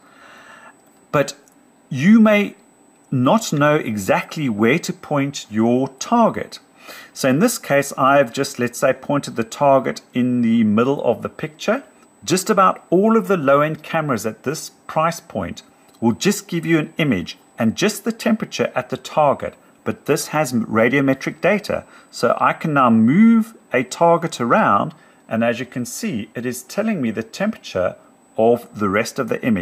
But you may not know exactly where to point your target. So in this case, I've just, let's say, pointed the target in the middle of the picture. Just about all of the low-end cameras at this price point will just give you an image and just the temperature at the target, but this has radiometric data. So I can now move a target around and as you can see, it is telling me the temperature of the rest of the image